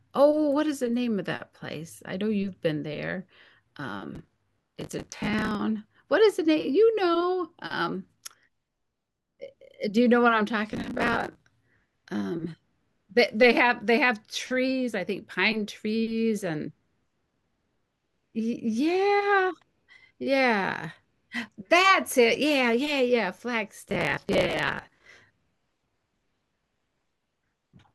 oh, what is the name of that place? I know you've been there. Um, it's a town. What is the name? You know, um, do you know what I'm talking about? Um, they they have they have trees, I think pine trees and Y- yeah, yeah. That's it. Yeah, yeah, yeah. Flagstaff. Yeah,